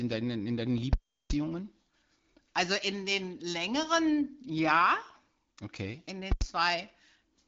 in deinen, in deinen Liebesbeziehungen? Also in den längeren, ja. Okay. In den zwei,